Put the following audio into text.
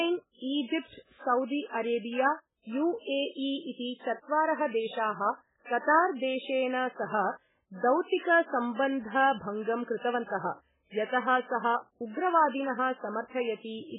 Egypt, Saudi Arabia, U A E इति चत्वारः देशाः कतार् देशेन सह दौतिकसम्बन्धभङ्गं कृतवन्तः यतः सः 'उग्रवादिनः' समर्थयति